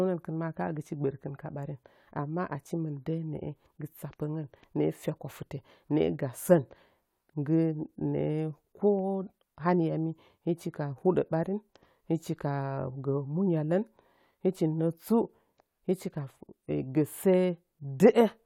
maa kaagɨkin gbəkin ka ɓarin amma achi mɨndə nə’ə nggɨ tsapəngən nə’ə fyakwa fɨtə nə’ə ga sən nggɨ ko hanyami hɨchi ka huɗə nə’ə ɓarin, hɨchi ka gə munggy alən, hɨchin nətsu hɨchi ka gə səə də’ə